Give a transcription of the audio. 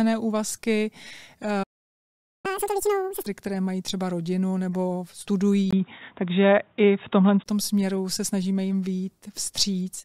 úvazky. Eh, jsou to většinou sestry, které mají třeba rodinu nebo studují, takže i v tomhle tom směru se snažíme jim vít vstříc,